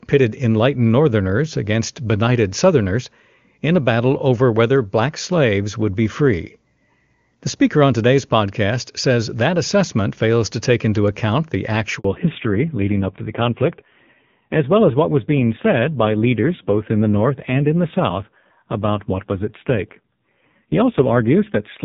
pitted enlightened Northerners against benighted Southerners in a battle over whether black slaves would be free. The speaker on today's podcast says that assessment fails to take into account the actual history leading up to the conflict, as well as what was being said by leaders both in the North and in the South about what was at stake. He also argues that